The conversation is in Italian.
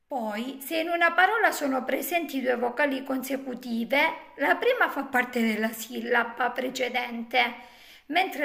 Poi, se in una parola sono presenti due vocali consecutive, la prima fa parte della sillaba precedente, mentre